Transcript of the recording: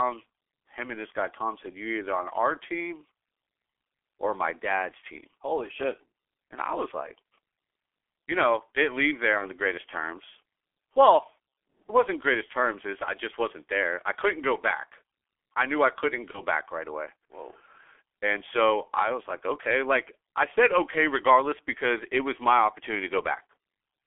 Him and this guy Tom said, "You're either on our team or my dad's team." Holy shit! And I was like, you know, didn't leave there the greatest terms. Well, it wasn't greatest terms. Is I just wasn't there. I couldn't go back. I knew I couldn't go back right away. Whoa. And so I was like, okay, like I said okay regardless because it was my opportunity to go back.